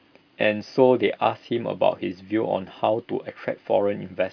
and so they asked him about his views on how to attract foreign